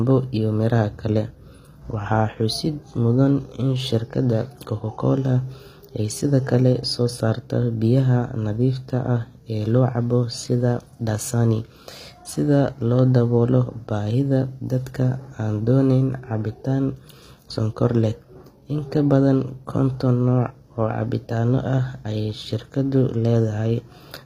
canbe, iyo miraha kale. Waxaa xusid mudan in shirkadda Coca-Cola ay sidoo kale soo saarto biyaha nadiifta ah ee la cabo sida Dasani, si loo daboolo baahida dadka aan doonayn cabitaan sonkor leh. In ka badan konton nooc oo cabitaanno ah ayay shirkaddu leedahay,